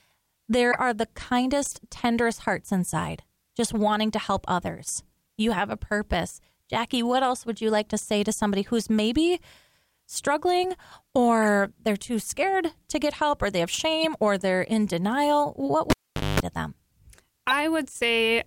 there are the kindest, tenderest hearts inside just wanting to help others. You have a purpose. Jackie, what else would you like to say to somebody who's maybe struggling or they're too scared to get help or they have shame or they're in denial? What to them? I would say